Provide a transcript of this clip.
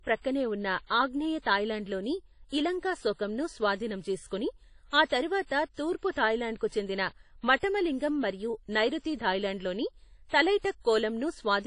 ప్రక్కనే ఉన్న ఆగ్నేయ థాయ్లాండ్లోని ఇలంకాశోకంను స్వాధీనం చేసుకుని, ఆ తర్వాత తూర్పు థాయ్లాండ్కు చెందిన మఠమలింగం మరియు నైరుతి థాయ్లాండ్లోని తలైటక్కోలమ్ను స్వాధీనం